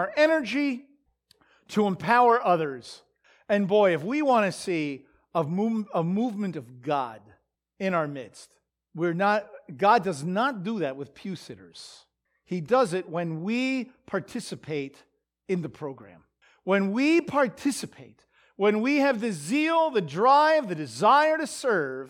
our energy, to empower others. And boy, if we want to see a, move, a movement of God in our midst, we're not, God does not do that with pew sitters. He does it when we participate in the program. When we participate, when we have the zeal, the drive, the desire to serve,